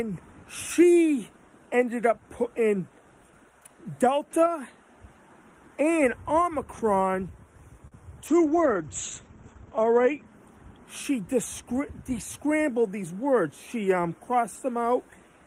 she ended up putting Delta and Omicron, two words, all right? She descrambled these words. She um, crossed them out,